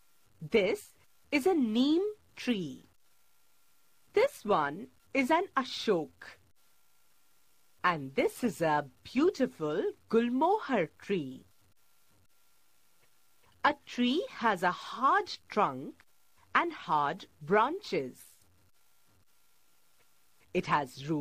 This is a neem tree. This one is an ashok. And this is a beautiful gulmohar tree. A tree has a hard trunk and hard branches. It has